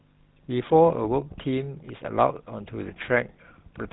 before a work team is allowed onto the track